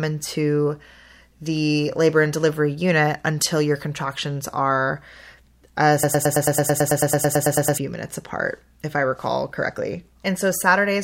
into the labor and delivery unit until your contractions are a few minutes apart, if I recall correctly. And so Saturday's